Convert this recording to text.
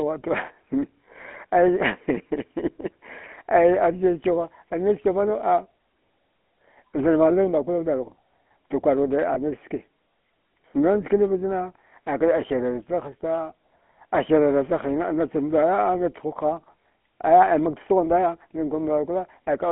ai azai chihuwa nachskivanau a thalmaghi thla mbakula vjarhuwa dakwarwude a nachske ngan chkaniva zna aikada asire chanda hasta asirere nacha njaya nacha thugha aya a makt sghundaya unkambakula, ai kawud